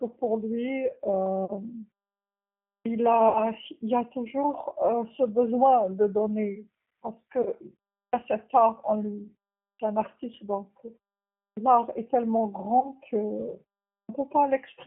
العرض لداره، على خاطرش بالنسبه ليه كاين، كاين دايما الحاجه باش يمد، على خاطرش كاين هذا الفن، هو فنان إذا، الفن بكثرية لكبير منقدروش نعبروه